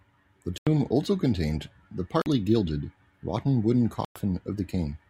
The tomb also contained the partly gilded rotten wooden coffin of the king.